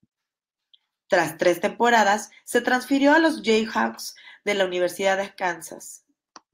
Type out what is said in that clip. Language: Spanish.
Tras tres temporadas, se transfirió a los "Jayhawks" de la Universidad de Kansas.